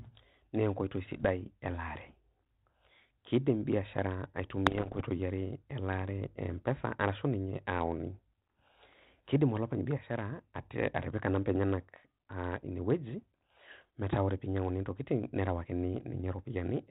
na enkoitoi sidai elaare ,kidim biashara aitumia nkoitoi are elaare e mpesa, kidim olopeny biashara atipika nimber enyenak aa inewueji metaabore pinyanguni ntokitin nerewakini ninye ropiyani